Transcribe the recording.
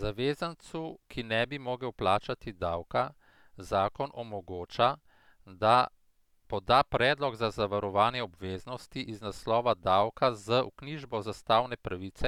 Zavezancu, ki ne bi mogel plačati davka, zakon omogoča, da poda predlog za zavarovanje obveznosti iz naslova davka z vknjižbo zastavne pravice